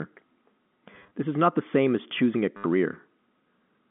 This is not the same as choosing a career.